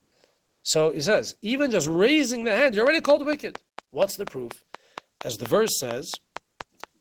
So he says, even just raising the hand, you're already called wicked. What's the proof? As the verse says,